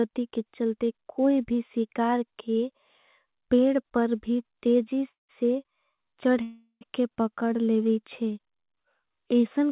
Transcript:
गती के चलते कोई भी सिकार के पेड़ पर भी तेजी से चड़ के पकड़ लेवीचे। एसन